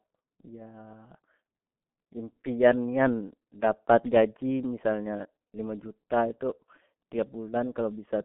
ya impian nian dapat gaji missal nyo limo juta itu tiap bulan tu kalau bisa